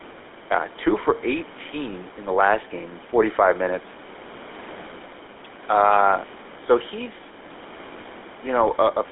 uh, two for 18 in the last game in 45 minutes. Uh, so he's, you know, a, a,